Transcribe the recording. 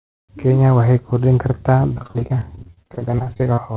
Kenya waxay ku kordhin kartaa dakhliga ka ganacsiga